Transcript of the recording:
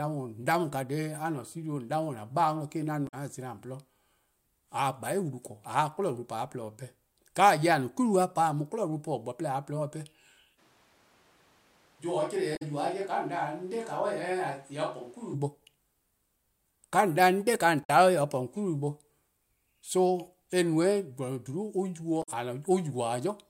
:on 'da 'on dha :daa a secrete, 'de :on 'da 'on :an dhele 'on dih 'de 'an zela :on :gwluhuh eh- 'o. :a se wlu 'sluh ble, :mor :a se 'kwinehbo: wlu po a :porluh-a pehn-dih. :ka a :yeh no 'kwi-wlu-a po-a, :a mu 'kwinehbo: wlu :po :gbor 'de a :porluh 'ye dih 'pehn. :yor :or se-a 'chlee-deh yubo-a 'jeh, :mor :on 'da 'on 'dae:, :yee' or po :on 'kwi-wlu bo, :mor :on 'da 'on 'dae:, zorn zen, :yee' or po :on 'kwi-wlu bo, eh no :gwlor-nyor+-a yubo-a 'i,